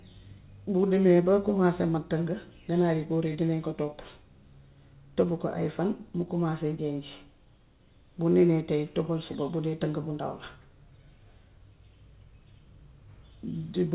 bu demee bay commencer mat tëng ganaar yu góor yi danañ ko toppu, tëbu ko ay fan mu commencer jeñj. Bu neenee tay, tëbal suba bu dee tëng bu ndaw la. Bu